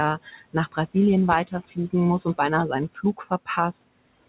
nach Brasilien weiterfliegen muss und beinahe seinen Flug verpasst.